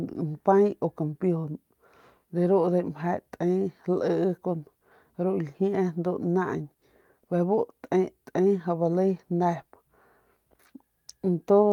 npay y kampiujun de ru ndujuy meje te ru ljiee ndu naañ bijiy bu te te mjau bale nep y todo